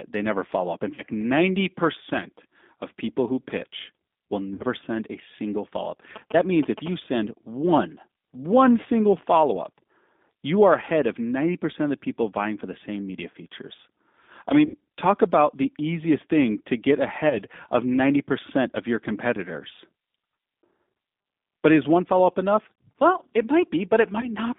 it. They never follow up. In fact, 90% of people who pitch will never send a single follow up. That means if you send one, one single follow up, you are ahead of 90% of the people vying for the same media features. I mean, talk about the easiest thing to get ahead of 90% of your competitors. But is one follow up enough? Well, it might be, but it might not